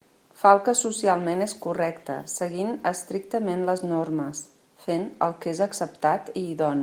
Fa el que socialment és correcte, seguint estrictament les normes; fent el que és acceptat i idoni.